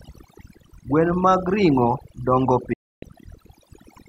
gwen mag ringo dongo